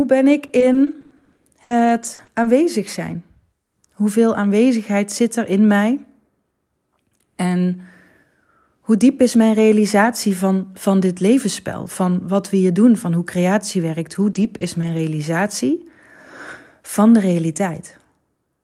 ben ik in het aanwezig zijn? Hoeveel aanwezigheid zit er in mij? En hoe diep is mijn realisatie van, van dit levensspel? Van wat we hier doen, van hoe creatie werkt. Hoe diep is mijn realisatie van de realiteit?